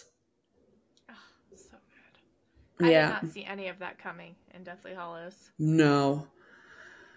Oh, so good. I did not see any of that coming in Deathly Hallows. No.